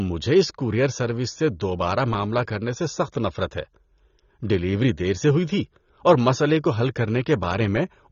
مجھے اس courier service سے دوبارہ معاملہ کرنے سے سخت نفرت ہے۔ ڈیلیوری دیر سے ہوئی تھی، اور مسئلے کو حل کرنے کے بارے میں